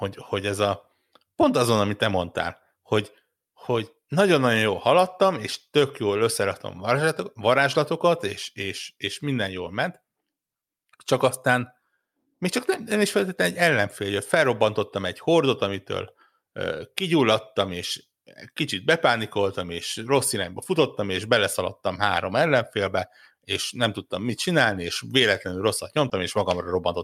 hogy, hogy ez a pont azon, amit te mondtál, hogy, hogy nagyon-nagyon jól haladtam, és tök jól összeraktam varázslatokat, és, és, és minden jól ment, csak aztán még csak nem, nem is feltétlenül egy ellenfél, hogy felrobbantottam egy hordot, amitől ö, kigyulladtam, és kicsit bepánikoltam, és rossz irányba futottam, és beleszaladtam három ellenfélbe, és nem tudtam mit csinálni, és véletlenül rosszat nyomtam, és magamra robbantottam